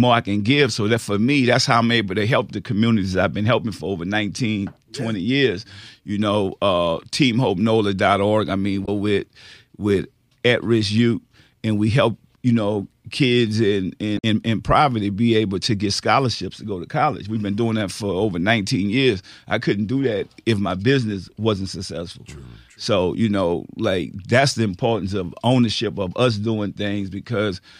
more I can give. So that for me, that's how I'm able to help the communities I've been helping for over 19, 20 years. You know, uh, teamhopenola.org. I mean, with with at-risk youth, and we help you know kids in in in, in poverty be able to get scholarships to go to college. We've been doing that for over 19 years. I couldn't do that if my business wasn't successful. True, true. So, you know, like that's the importance of ownership of us doing things because